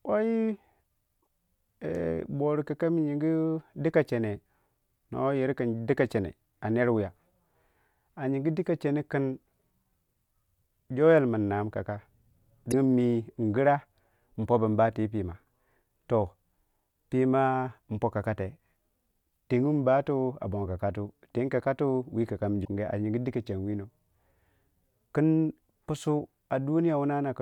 Nei yee bori kakami yingu dikachene no yiir kin dikachene a ner wiiya a yingi dikachene kin joel min nam kaka dingin mi ngira npobu nbate yii piima toh piima npo kakatee tengu nbatu a bongo kakate teng kakatu wii kakami jukunge a yinge dikachen wiino in piisu a duniya wuna na